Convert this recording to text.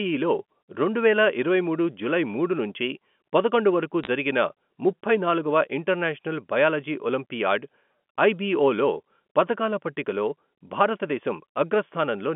యూఏఈలో రెండువేల ఇరవై మూడు జూలై మూడు నుంచి పదకొండు వరకు జరిగిన ముప్పై నాలుగవ ఇంటర్నేషనల్ బయాలజీ ఒలింపియాడ్, ఐబీఓ లో పతకాల పట్టికలో భారతదేశం అగ్రస్థానంలో